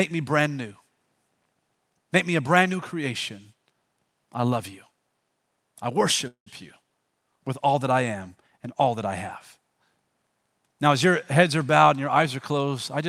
make me brand new. Make me a brand new creation. I love you. I worship you with all that I am and all that I have. Now, as your heads are bowed and your eyes are closed, I